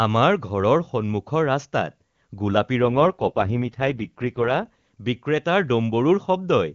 আমাৰ ঘৰৰ সন্মুখৰ ৰাস্তাত গোলাপী ৰঙৰ কপাহী মিঠাই বিক্ৰী কৰা বিক্ৰেতাৰ ডম্বৰুৰ শব্দই